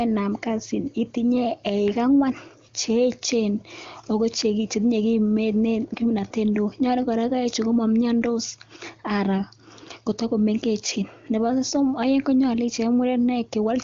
komenan kasini itinye eik ang'wan cheyechen ako chetinye kimnotet neo ako kora ko eik chu komomyondos anan kotokomengechen, nebo somok konyolu icheng' murenik chewolchingei